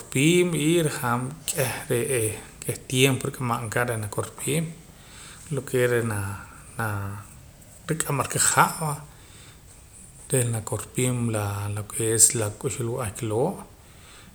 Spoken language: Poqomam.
nakorpiim y rajaam k'ih re'eh reh tiempo reh nrik'amam aka reh nakorpiim lo ke es reh naa rik'am ar ka ha' reh nakorpiim la loo ke es la k'uxb'al loo'